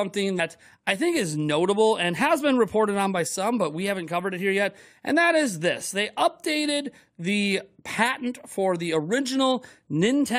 something that I think is notable and has been reported on by some, but we haven't covered it here yet, and that is this. They updated the patent for the original Nintendo